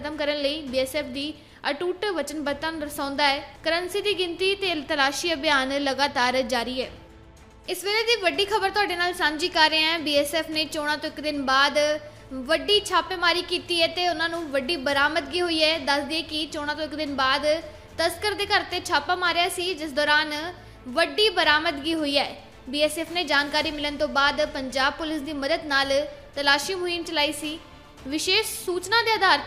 ਖਤਮ ਕਰਨ ਲਈ ਬੀਐਸਐਫ ਦੀ ਅਟੁੱਟ ਵਚਨਬੱਧਤਾ ਨੂੰ ਦਰਸਾਉਂਦਾ ਹੈ ਕਰੰਸੀ ਦੀ ਗਿਣਤੀ ਤੇ ਤਲਾਸ਼ੀ ਅਭਿਆਨ ਲਗਾਤਾਰ ਜਾਰੀ ਹੈ ਇਸ ਵੇਲੇ ਦੀ ਵੱਡੀ ਖਬਰ ਤੁਹਾਡੇ ਨਾਲ ਸਾਂਝੀ ਕਰ ਰਹੇ ਹਾਂ ਬੀਐਸਐਫ ਨੇ ਚੋਣਾਂ ਤੋਂ ਇੱਕ ਦਿਨ ਬਾਅਦ ਵੱਡੀ ਛਾਪੇਮਾਰੀ ਕੀਤੀ ਹੈ ਤੇ ਉਹਨਾਂ ਨੂੰ ਵੱਡੀ ਬਰਾਮਦਗੀ ਹੋਈ ਹੈ ਦੱਸ ਦਈਏ ਕਿ ਚੋਣਾਂ ਤੋਂ ਇੱਕ ਦਿਨ ਬਾਅਦ ਤਸਕਰ ਦੇ ਘਰ ਤੇ ਛਾਪਾ ਮਾਰਿਆ ਸੀ ਜਿਸ ਦੌਰਾਨ ਵੱਡੀ ਬਰਾਮਦਗੀ ਹੋਈ ਹੈ ਬੀਐਸਐਫ ਨੇ ਜਾਣਕਾਰੀ ਮਿਲਣ ਤੋਂ ਬਾਅਦ ਪੰਜਾਬ ਪੁਲਿਸ ਦੀ ਮਦਦ ਨਾਲ ਤਲਾਸ਼ੀ ਮੁਹਿੰਮ ਚਲਾਈ ਸੀ ਵਿਸ਼ੇਸ਼ ਸੂਚਨਾ ਦੇ ਆਧਾਰ